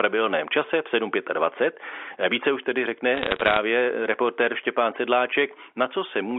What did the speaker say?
pravidelném čase v 7.25. Více už tedy řekne právě reportér Štěpán Sedláček, na co se